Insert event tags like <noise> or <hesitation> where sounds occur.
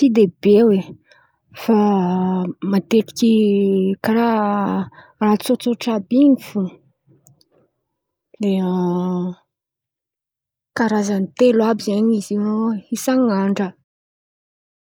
de mety fa matetiky raha tsotsotra àby in̈y fo <hesitation> Karazan̈y telo àby zen̈y izy io isan̈'andra de tsy mahalan̈y